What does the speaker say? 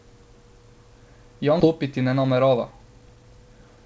odstopiti ne namerava.